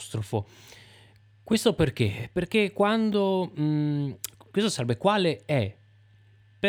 apostrofo. Questo perché? Perché quando... Mh, mm, questo sarebbe quale è,